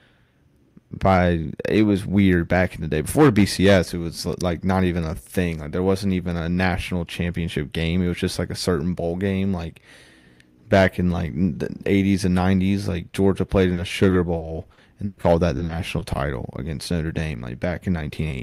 by it was weird back in the day before BCS it was like not even a thing like there wasn't even a national championship game it was just like a certain bowl game like back in like the 80s and 90s like Georgia played in a Sugar Bowl and they called that the national title against Notre Dame like back in 1980